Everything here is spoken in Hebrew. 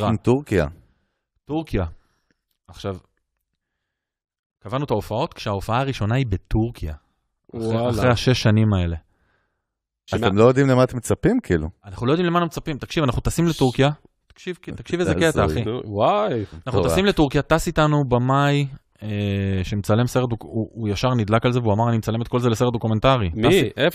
טורקיה. עכשיו, קבענו את ההופעות כשההופעה הראשונה היא בטורקיה. אחרי, אחרי השש שנים האלה. שמה... אתם לא יודעים למה אתם מצפים, כאילו. אנחנו לא יודעים למה אנחנו מצפים. תקשיב, אנחנו טסים לטורקיה. תקשיב, תקשיב איזה קטע, אחי. וואי. אנחנו טסים לטורקיה, טס איתנו במאי אה, שמצלם סרט, הוא הוא ישר נדלק על זה, והוא אמר, אני מצלם את כל זה לסרט דוקומנטרי. מי? טס... איפה?